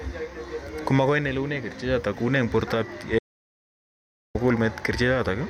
ko makoi inai ile une kerichechotok. Une eng' portap kimugul met kerichechotok.